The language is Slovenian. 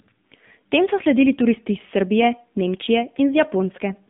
Tem so sledili turisti iz Srbije, Nemčije in z Japonske.